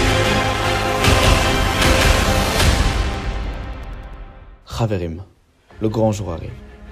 Raverim, le grand jour arrive.